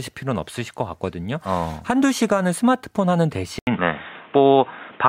필요는 없으실 것 같거든요. 어. 한두 시간을 스마트폰 하는 대신 네. 뭐